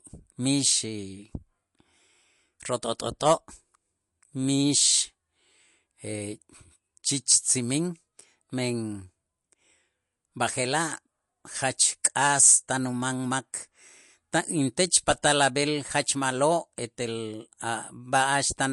mix rot'ot'ot'o', mix chichtzimin, men b'aje'laj jach k'as tan uman mak ta' intech patal ab'el jach ma'lo' etel a' b'a'ax tan